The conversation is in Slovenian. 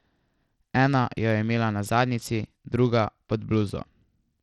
Ena jo je imela na zadnjici, druga pod bluzo...